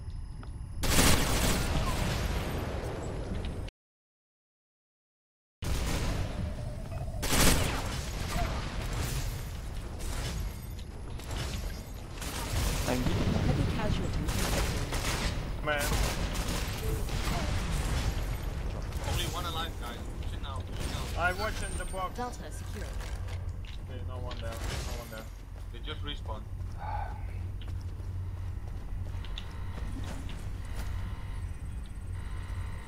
I watched in the box. Delta secure. Okay, no one there. No one there. They just respawned.